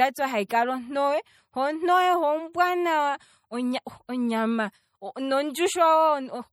thats why hayi kala ontowe ho ombwaanawa, oh onyama, ondjushwa